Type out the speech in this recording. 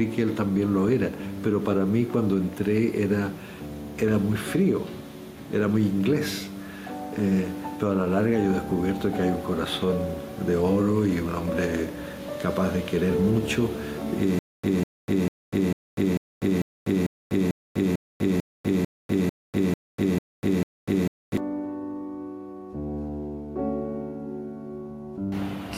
que él también lo era, pero para mí cuando entré era era muy frío, era muy inglés. Eh, pero a la larga yo he descubierto que hay un corazón de oro y un hombre capaz de querer mucho eh,